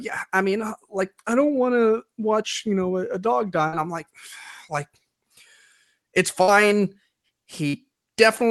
yeah, I mean, uh, like I don't want to watch, you know, a, a dog die, and I'm like like it's fine. He definitely